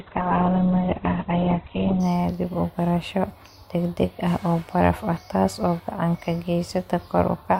caalamiga ah ayaa keenaya dib u gurasho degdeg ah oo baraf ah, taas oo gacan ka geysata kor u kaca